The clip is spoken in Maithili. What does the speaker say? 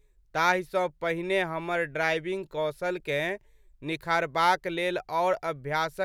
ताहिसँ पहिने हमर ड्राइविंग कौशलकेँ निखारबाक लेल आओर अभ्यासक